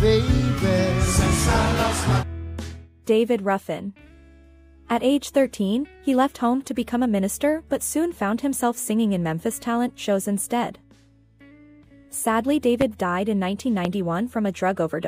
baby. Since I lost my David Ruffin. At age 13, he left home to become a minister but soon found himself singing in Memphis talent shows instead. Sadly David died in 1991 from a drug